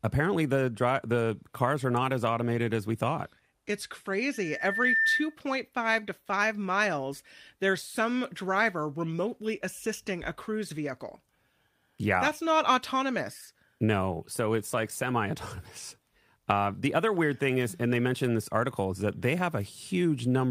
apparently the the cars are not as automated as we thought. It's crazy. Every 2.5 to 5 miles, there's some driver remotely assisting a cruise vehicle. Yeah. That's not autonomous. No. So it's like semi autonomous. Uh, the other weird thing is, and they mentioned this article, is that they have a huge number